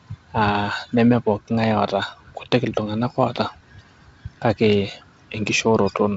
neme pooki ng'ae oota. kutik iltung'anak oota, kake enkishooroto